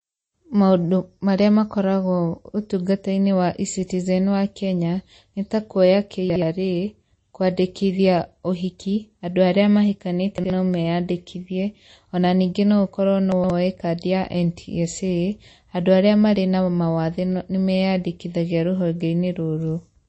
Maũndũ marĩa makoragwo ũtungatainĩ wa E-citizen wa Kenya, nĩ ta kuoya KRA, kwandĩkithia ũhiki andũ mahikanĩtie nomeyandĩkithie, ona ningĩ noũkorwo nowoe kandi ya NTSA, andũ arĩa marĩ na mawathe nĩmeyandĩkithagia rũhongeinĩ rũrũ.